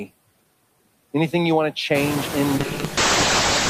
Anything you want to change in me?